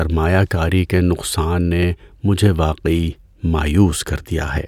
سرمایہ کاری کے نقصان نے مجھے واقعی مایوس کر دیا ہے۔